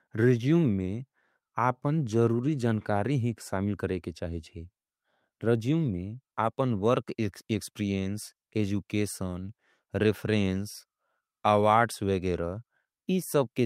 में आपन ज़रूरी जणकारी ही सामिल करें के चाहे जेए। में आपन वे गेरा इस सब के